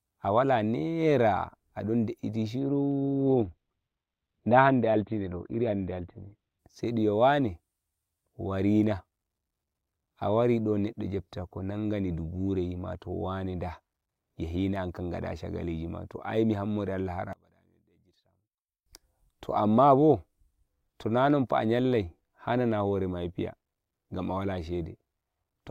a wala naira a ɗon dei iti shiru da irin hande altine ɗo sai ɗun yi a wane wari na ta wari ɗo neddo itta ko nan gani dubure yima da yahina amma jaha gaɗa shagaliji ma mihammi har abada yejji tatamo tofa a yallai horema eh fiya gam a wala shede to